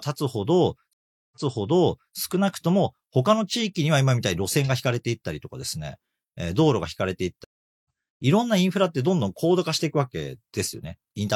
経つほど、少なくとも他の地域には今みたいに路線が引かれていったりとかですね、えー、道路が引かれていったいろんなインフラってどんどん高度化していくわけですよね。インタ